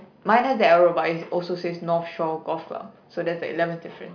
mine has the arrow but it also says North Shore Golf Club so that's the eleventh difference